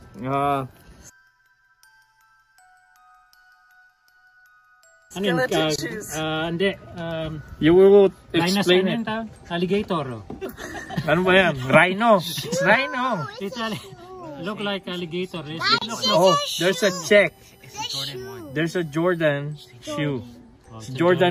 Uh, ano yun? Uh, hindi. Um, you will explain it. Tawag? Alligator. Oh. ano ba yan? Rhino. rhino. Oh, it's a, look like alligator. It's, it looks like, oh, there's a check. There's a Jordan shoe. It's oh, Jordan